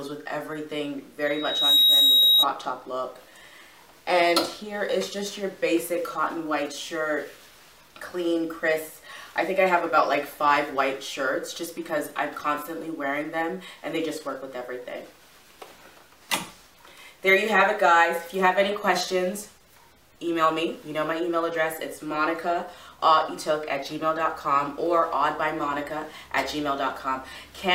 with everything, very much on trend with the crop top look. And here is just your basic cotton white shirt, clean, crisp. I think I have about like five white shirts just because I'm constantly wearing them and they just work with everything. There you have it guys. If you have any questions, email me. You know my email address. It's monica monicautook uh, at gmail.com or awedbymonica at gmail.com. Can't